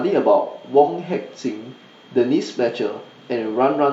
about Wong Heck Sing Denise Fletcher and Run Run